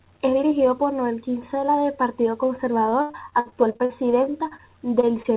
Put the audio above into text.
Es dirigido por Noël Kinsella, del Partido Conservador, actual presidenta del